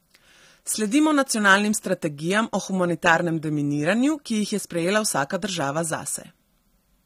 Sledimo nacionalnim strategijam o humanitarnem deminiranju, ki jih je sprejela vsaka država zase.